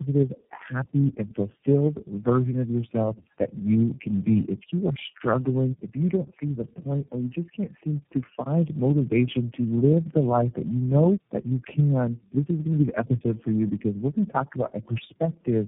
happy, and fulfilled version of yourself that you can be. If you are struggling, if you don't see the point, or you just can't seem to find motivation to live the life that you know that you can, this is going to be the episode for you because we're going to talk about a perspective